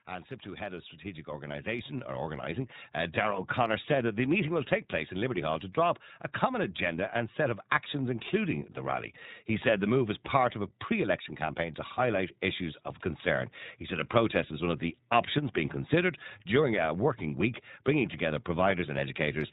And SIPTU head of strategic organisation or organising, uh, O'Connor, said that the meeting will take place in Liberty Hall to drop a common agenda and set of actions, including the rally. He said the move is part of a pre election campaign to highlight issues of concern he said a protest is one of the options being considered during a working week, bringing together providers and educators,